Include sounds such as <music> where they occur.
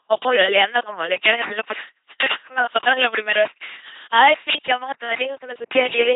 o pololeando, como le quieres, lo pri- <laughs> pero nosotros lo primero es, ay, sí, que vamos a tener hijos, que no sé qué, y él